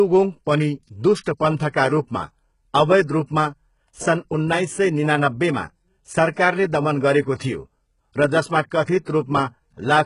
Falun Gong पनि 'दुष्ट पन्थ' का रूपमा अवैध रूपमा सन् उन्नाइस सय निनानब्बेमा सरकारले दमन गरेको थियो र जसमा कथित् रूपमा